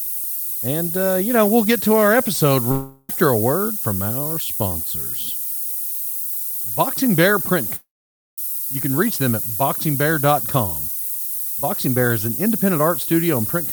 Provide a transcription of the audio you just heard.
And, uh, you know, we'll get to our episode right after a word from our sponsors Boxing Bear Print You can reach them at boxingbear.com. Boxing Bear is an independent art studio and print